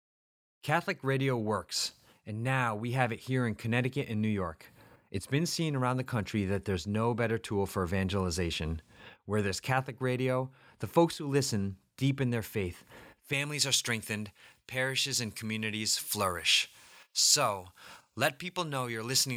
Catholic radio works, and now we have it here in Connecticut and New York. It's been seen around the country that there's no better tool for evangelization. Where there's Catholic radio, the folks who listen deepen their faith, families are strengthened, parishes and communities flourish. So, let people know you're listening